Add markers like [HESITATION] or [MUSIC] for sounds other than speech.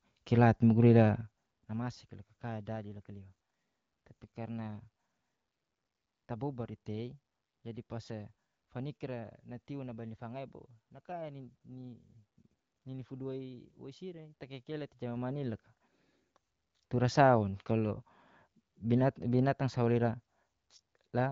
kilat mugurira namasik ka'dadi loka liwa, tapi karna tabubari tei jadi pas'a faniki'ra natiu nabali fangai bo nakai'ni [HESITATION] nini fuduwei weisire takekelat ijamamani loka, turasaun [HESITATION] binatang saurira la